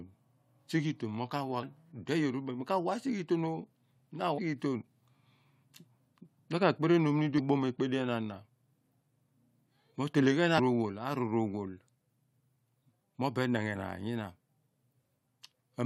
sighiton kawaghan ode ayo ubeni iyoor kawa gh sighiton oh na sighi ton na ka pere nom ni di makpom ekpedien a na mo teleghan aruur a whohe mobo enighenaan nyina